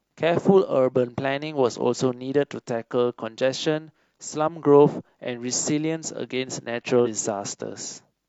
careful urban planning was also needed to tackle congestion slum growth and resilience against natural disasters